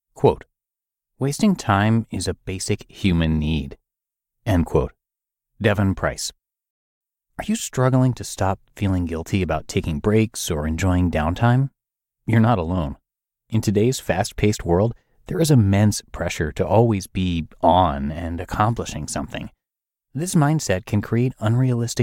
Quote, Wasting time is a basic human need. End quote. Devon Price. Are you struggling to stop feeling guilty about taking breaks or enjoying downtime? You're not alone. In today's fast paced world, there is immense pressure to always be on and accomplishing something. This mindset can create unrealistic